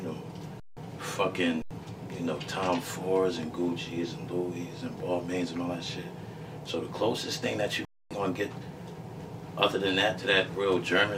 know, fucking, you know, Tom Fords and Gucci's and Louis and Balmain's and all that shit. So the closest thing that you gonna get other than that to that real German